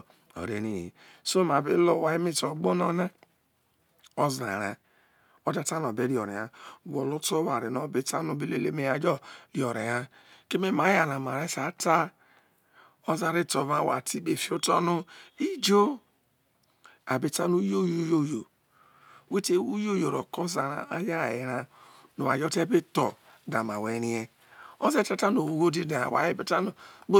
oro ere so ma be le owe emete ogbo na na ote tano obere or na gwo̱lo̱ oto oware no be ro ta no obe re ore na keme me aye na ma sa ta oza te ta ire fio oto ha wa ta kpe no̱ ijo a ba ta no uyoyo uyoyo we te wu uyoyo ro̱ ke̱ oza ra hayo aye ra no oware jo̱ te̱ be tho̱ dao̱ ma we ke̱i oto̱ rie, oza te ta no ugho rie oboha we aye be ta no